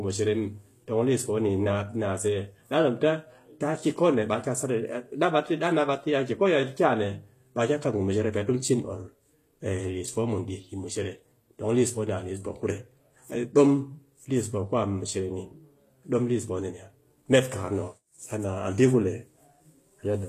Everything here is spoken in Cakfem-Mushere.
mushere muw. don liss poo ni a se. Daa dom taa, taa ki ko a ne baa a ki a sat, daa naa ba a ki daa naa be a te ko ya ki a ne be a ki a kat ngu mushere pe ti¨ mu cin or liis poo mun di yi mushere, don liis poo ni a liis poo kuret, a dom liis poo ku a m? Mushere ni, a dom liis de ni met kar ni mop, daa naa a bii ku le daa yarda